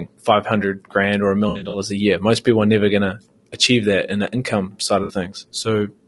500 grand or a million dollars a year. Most people are never going to achieve that in the income side things. So